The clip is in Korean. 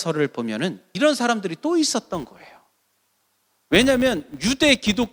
보면은 이런 사람들이 또 있었던 거예요. 왜냐하면 유대